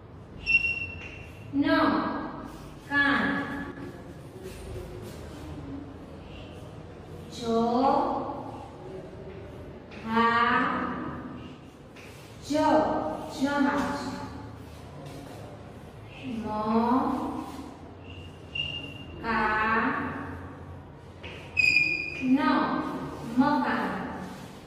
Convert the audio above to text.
não, can, jo, ha jo, jorrach, mo, cá, não, moca.